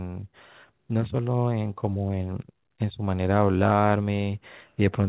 en, no solo en como en, en su manera de hablarme y de pronto